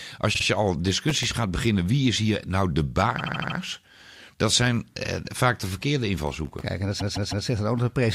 als je al discussies gaat beginnen, wie is hier nou de baas? Dat zijn eh, vaak de verkeerde invalshoeken. Kijk, en dat zegt dan ook de